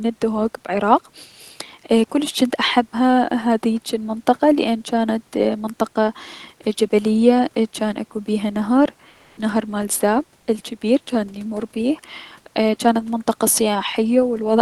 دهوك بعراق اي كلش جنت احبها لهذيج المنطقة لأن جتنت منطقة اي-جبلية و جان اكو بيها نهر- نهر مال زاب جان يمر بيه جانت منطقة سياحية و جان الوضع